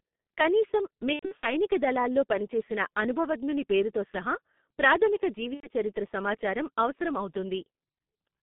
కనీసం, మీకు సైనిక దళాల్లో పనిచేసిన అనుభవజ్ఞుని పేరుతో సహా ప్రాథమిక జీవితచరిత్ర సమాచారం అవసరం అవుతుంది.